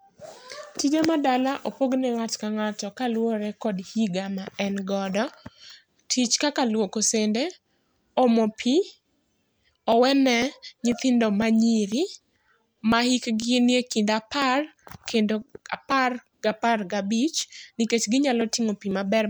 Tije ma dala opogne ng'ata ka ng'ato kaluwore kod higa ma en godo. Tich kaka tij omo pi owene nyithindo ma nyiri ma hikgi ni e kind apar kendo apar gi apar ga bich nikech gi nyalo ting'o pi maber